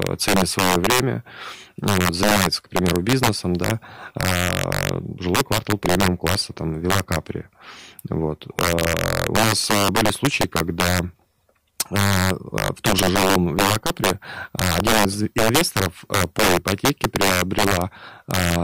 ценит свое время, вот, занимается, к примеру, бизнесом, да, а, жилой квартал премиум класса, там, Вилла Капри. Вот. У нас были случаи, когда Э, в том же жилом велокапре э, один из инвесторов э, по ипотеке приобрела